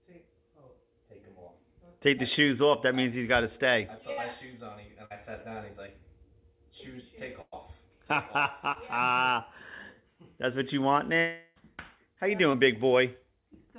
Take. Oh. Take them off. Take the shoes off. That means he's got to stay. I put yeah. my shoes on him and I sat down. He's like, shoes, take off. Take off. That's what you want, How you doing, big boy? He's good.